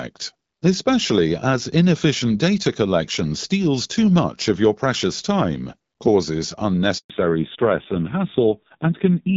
especially as inefficient data collection steals too much of your precious time causes unnecessary stress and hassle, and can